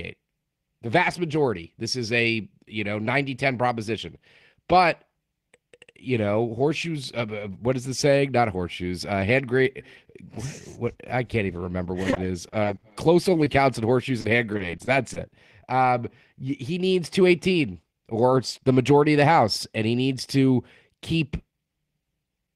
The vast majority. This is a, you know, 90-10 proposition. But you know, horseshoes. Uh, uh, what is the saying? Not horseshoes. Uh, hand grenade. What, what, I can't even remember what it is. Uh, close only counts in horseshoes and hand grenades. That's it. Um, he needs 218, or the majority of the house, and he needs to keep